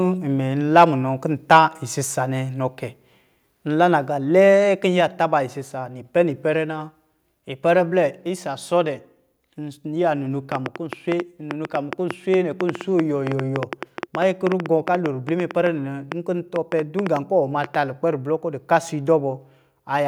imɛ nlaa munɔ kɔ̄ ta isisa nɛ nɔ kɛ. Nlaa nagā lɛɛ kin n yiya tā ba isisa nipɛ-nipɛrɛ na. Ipɛrɛ blɛ, isa sɔ dɛ, n-n yiya nunu kamu nɔ̄ swe. N nunu kamu kɔ̄ swe nɛ, kɔ̄ swo yɔyɔyɔ manyi kɔ̄ rugɔ̄ ka loo ribli mɛ ipɛrɛ nɛ nɛ, nkɔ̄ ɔ pɛ dun gā kɔ̄ wɔ maa tā lukpɛ ribli wɔ, kɔɔ di kasiidɔ, a